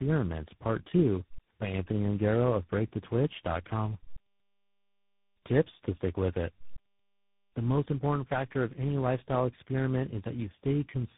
Experiments, Part 2 by Anthony Ungaro of BreakTheTwitch.com. Tips to stick with it. The most important factor of any lifestyle experiment is that you stay